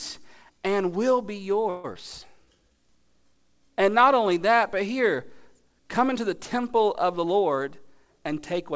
and we will be yours. And not only that, but here, come into the temple of the Lord and take